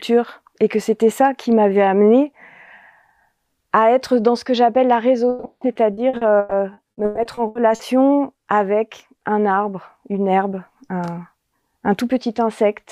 culture, et que c'était ça qui m'avait amené à être dans ce que j'appelle la résonance, c'est-à-dire euh, me mettre en relation avec un arbre, une herbe, un, tout petit insecte.